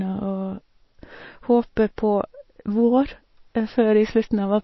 å håpe på vår før i slutten av